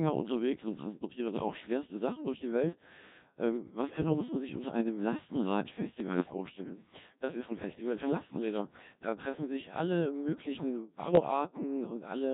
unterwegs und transportiere da auch schwerste Sachen durch die Welt. Ähm, was genau muss man sich unter einem Lastenradfestival vorstellen? Das ist ein Festival für Lastenräder. Da treffen sich alle möglichen Bauarten und alle